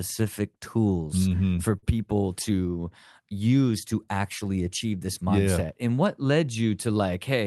specific tools mm-hmm. for people to use to actually achieve this mindset. Yeah. And what led you to, like, hey,